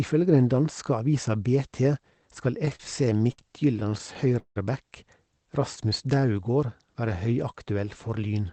Ifølge den danske avisa BT skal FC Midtjyllands høyreback, Rasmus Daugaard, være høyaktuell for Lyn.